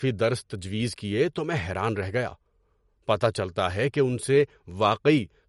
درس تجویز کیے تو میں حیران رہ گیا۔ پتہ چلتا ہے کہ ان سے واقعی